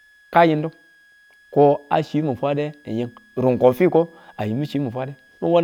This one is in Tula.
ka yindu ko a chi wi fwade n ying rungko fiko a yim chi mi fwade mi wana